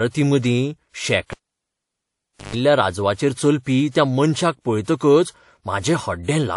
मदीं शेंकड्यांनी बांदिल्ल्या राजवाचेर चलपी त्या मनशाक पळयतकच म्हाजें हड्डें